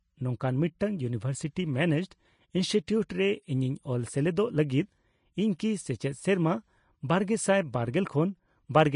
ᱱᱚᱝᱠᱟᱱ ᱢᱤᱫᱴᱟᱝ university managed institute ᱨᱮ ᱤᱧᱤᱧ ᱚᱞ ᱥᱮᱞᱮᱫᱚᱜ ᱞᱟᱹᱜᱤᱫ, ᱤᱧ ᱠᱤ ᱥᱮᱪᱮᱫ ᱥᱮᱨᱢᱟ ᱵᱟᱨᱜᱮᱥᱟᱭ ᱵᱟᱨᱜᱮᱞ ᱠᱷᱚᱱ